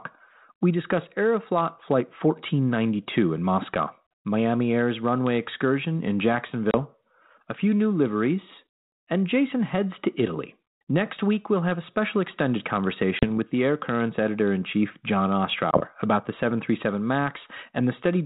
we discuss Aeroflot Flight 1492 in Moscow, Miami Air's runway excursion in Jacksonville, a few new liveries, and Jason heads to Italy. Next week, we'll have a special extended conversation with the Air Currents editor in chief, John Ostrower, about the 737 MAX and the steady